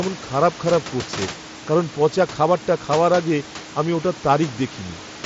কেমন খারাপ খারাপ করছে কারণ পচা খাবারটা খাওয়ার আগে আমি ওটার তারিখ দেখিনি।